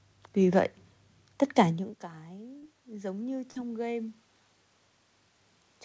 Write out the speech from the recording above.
vì vậy tất cả những cái giống như trong game